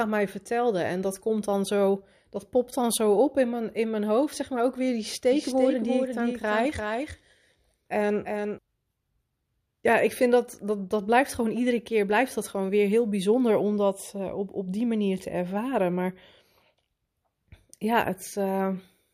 mij vertelde. En dat komt dan zo, dat popt dan zo op in mijn, in mijn hoofd. Zeg maar ook weer die steekwoorden die ik dan krijg. En ja, ik vind dat, dat, dat blijft gewoon iedere keer, blijft dat gewoon weer heel bijzonder om dat eh, op, op die manier te ervaren. Maar ja, het, eh,